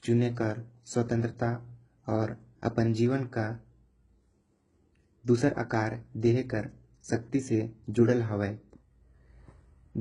चुने कर स्वतंत्रता। और अपन जीवन कर दूसर आकर देह कर शक्ति से जुड़ल हवे।